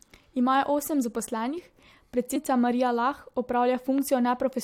Imajo osem zaposlenih, predsednica Marija Lah opravlja funkcijo